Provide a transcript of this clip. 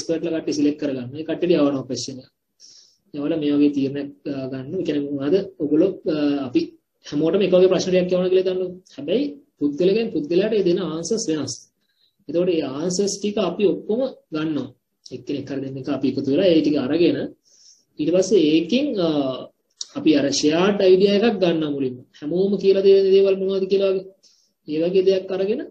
එක්ස්පර්ට්ලා කට්ටිය සිලෙක්ට් කරගන්න. ඒ කට්ටියට යවනවා ක්වෙස්චන් එක. ඒවල මේ වගේ තීරණ ගන්න. ඒ කියන්නේ මොනවද? ඔගොල්ලෝ අපි හැමෝටම එක වගේ ප්‍රශ්න ටිකක් කියවනවා කියලා දන්නවා. හැබැයි පුද්ගලයන් පුද්ගලයාට ඒ දෙන ආන්සර්ස් වෙනස්. එතකොට ඒ ආන්සර්ස් ටික අපි ඔක්කොම ගන්නවා. එක්කෙනෙක් හරි දෙන්නෙක් අපි එකතු වෙලා ඒ ටික අරගෙන ඊට පස්සේ ඒකෙන් අපි අර ෂෙයාර්ඩ් අයිඩියා එකක් ගන්නවා මුලින්ම. හැමෝම කියලා දෙන දේවල් මොනවද කියලා වගේ. ඒ වගේ දෙයක් අරගෙන